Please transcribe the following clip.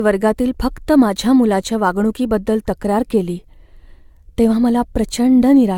वर्गातील फक्त माझ्या मुलाच्या वागणुकीबद्दल तक्रार केली तेव्हा मला प्रचंड निराशा